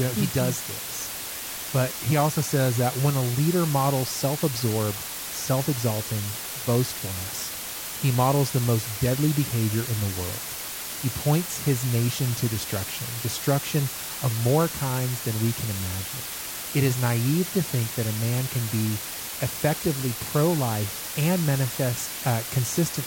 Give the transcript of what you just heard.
know, he mm-hmm. does this. But he also says that when a leader models self absorbed, self exalting boastfulness, he models the most deadly behavior in the world. He points his nation to destruction, destruction of more kinds than we can imagine. It is naive to think that a man can be effectively pro life and manifest uh, consistently